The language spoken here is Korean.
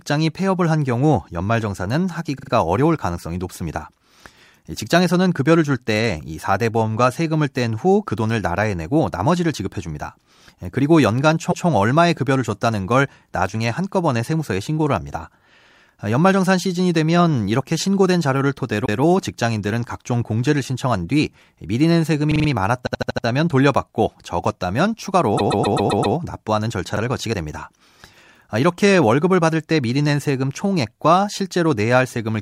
직장이 폐업을 한 경우 연말정산은 하기가 어려울 가능성이 높습니다. 직장에서는 급여를 줄 때 이 4대 보험과 세금을 뗀 후 그 돈을 나라에 내고 나머지를 지급해 줍니다. 그리고 연간 총 얼마의 급여를 줬다는 걸 나중에 한꺼번에 세무서에 신고를 합니다. 아, 연말정산 시즌이 되면 이렇게 신고된 자료를 토대로 직장인들은 각종 공제를 신청한 뒤 미리 낸 세금이 많았다면 돌려받고 적었다면 추가로 납부하는 절차를 거치게 됩니다. 아, 이렇게 월급을 받을 때 미리 낸 세금 총액과 실제로 내야 할 세금을